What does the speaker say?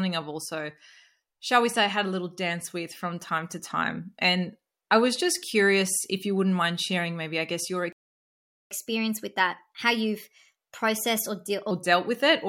something I've also, shall we say, had a little dance with from time to time. And I was just curious if you wouldn't mind sharing, maybe I guess your experience with that, how you've processed or or dealt with it,